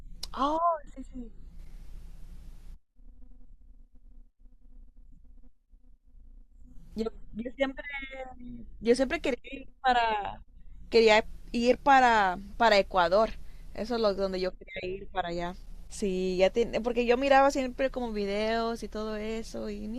Oh, sí, sí. Yo, yo siempre, yo siempre quería ir para... Quería ir para, para Ecuador. Eso es lo, donde yo quería ir para allá. Sí, ya tiene, porque yo miraba siempre como videos y todo eso y